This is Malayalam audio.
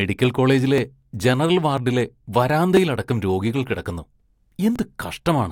മെഡിക്കല്‍ കോളേജിലെ ജനറല്‍ വാര്‍ഡിലെ വരാന്തയില്‍ അടക്കം രോഗികള്‍ കിടക്കുന്നു, എന്ത് കഷ്ടമാണ്.